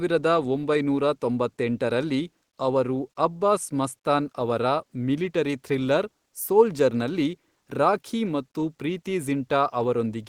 ಸಾವಿರದ ಒಂಬೈನೂರ ತೊಂಬತ್ತೆಂಟರಲ್ಲಿ, ಅವರು ಅಬ್ಬಾಸ್ ಮಸ್ತಾನ್ ಅವರ ಮಿಲಿಟರಿ ಥ್ರಿಲ್ಲರ್ ಸೋಲ್ಜರ್ ನಲ್ಲಿ ರಾಖೀ ಮತ್ತು ಪ್ರೀತಿ ಜಿಂಟಾ ಅವರೊಂದಿಗೆ